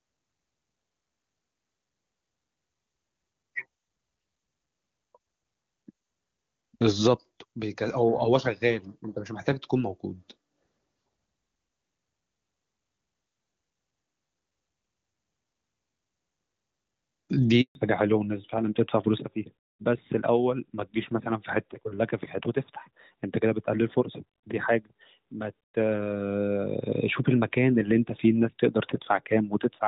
بالظبط بيك- هو هو شغال انت مش محتاج تكون موجود دي حاجه حلوه والناس فعلا بتدفع فلوسها فيها بس الاول ما تجيش مثلا في حته يقول لك في حته وتفتح انت كده بتقلل فرصه دي حاجه ما ت... شوف المكان اللي انت فيه الناس تقدر تدفع كام وتدفع